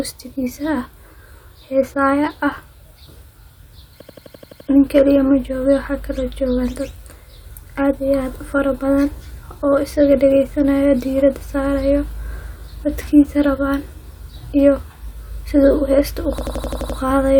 mustigis hesaya ah, nin kali eh majoge waxa kalo jogan sas aad iyo aad u fara badan oo isga dagesanayo dirada sarayo dadkisa rawan iyo sithu u hesta uqadhayo,